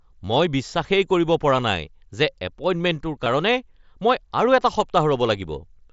মই বিশ্বাসেই কৰিব পৰা নাই যে এপইণ্টমেণ্টটোৰ কাৰণে মই আৰু এটা সপ্তাহ ৰ'ব লাগিব।